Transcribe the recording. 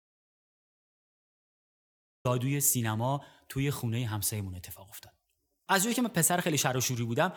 بود جادوی سینما توی خونه همسایمون اتفاق افتاد از روی که من پسر خیلی شر و شوری بودم